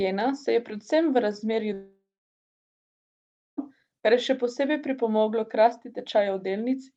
jena se je predvsem v razmerju kar je še posebej pripomoglo k rasti tečajev delnic